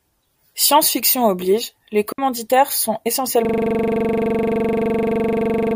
Science-fiction oblige, les commanditaires sont essentiellement d'inventions